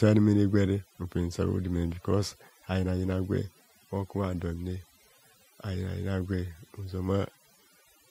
sa nemene gwere rofem sa hara rodemene bkos ayina yina gwe oku bhadone ayina yina gwe ozama